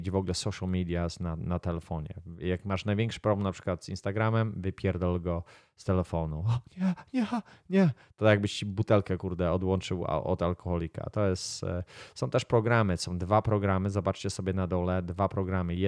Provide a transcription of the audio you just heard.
w ogóle social media na, na telefonie. Jak masz największy problem na przykład z Instagramem, wypierdol go z telefonu. O, nie, nie, nie. To jakbyś ci butelkę, kurde, odłączył od alkoholika. To jest, e, są też programy, są dwa programy, zobaczcie sobie na dole, dwa programy.